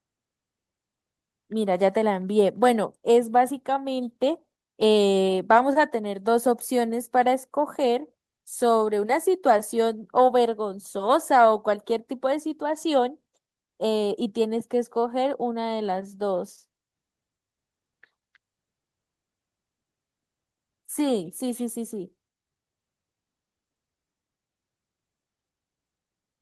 Mira, ya te la envié. Bueno, es básicamente, eh, vamos a tener dos opciones para escoger sobre una situación o vergonzosa o cualquier tipo de situación, eh, y tienes que escoger una de las dos. Sí, sí, sí, sí, sí.